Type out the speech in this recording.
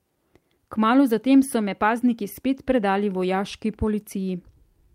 Kmalu zatem so me pazniki spet predali vojaški policiji.